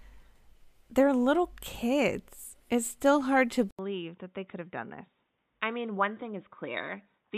They're little kids. It's still hard to believe that they could have done this. I mean, one thing is clear